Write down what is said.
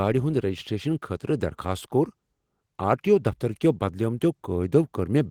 گاڑ ہند رجسٹریشنہٕ خٲطرٕ درخاست کوٚر، آر ٹی او دفتر کیو بدلیمتیو قاعدو کٔر مےٚ